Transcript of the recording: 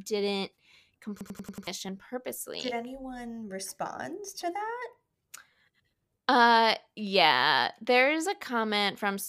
didn't complete mission purposely. Did anyone respond to that? Uh, yeah. There's a comment from